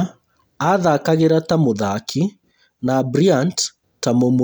athakagira ta mũthaki na Bryant ta